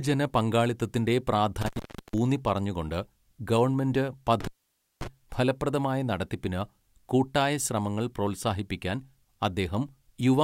പങ്കാളിത്തത്തിന്റെ പ്രാധാന്യം ഊന്നിപ്പറഞ്ഞുകൊണ്ട് ഗവണ്മെന്റ് ഫലപ്രദമായ നടത്തിപ്പിന് കൂട്ടായ ശ്രമങ്ങൾ പ്രോത്സാഹിപ്പിക്കാൻ അദ്ദേഹം യുവ